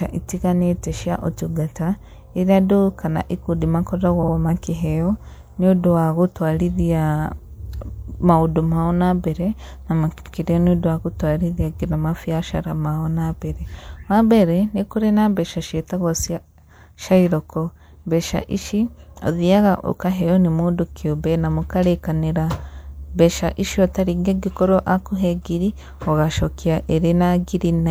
itiganĩte cia ũtungata, iria andũ kana ikundi makoragwo makĩheo, nĩ ũndũ wa gũtwarithia maũndũ mao nambere na makĩria nĩũndũ wa gũtwarithia nginya mabiacara mao nambere, wambere nĩ kũrĩ na mbeca ciĩtagwo cia cairoko, mbaca ici, ũthiaga ũkaheo nĩ mũndũ kĩũmbe na mũkarĩkanĩra mbeca icio ta rĩngĩ angĩkorwo akũhe ngiri, ũgacokia ĩrĩ na ngiri na